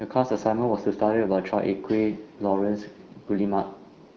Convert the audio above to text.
The class assignment was to study about Chua Ek Kay Laurence Guillemard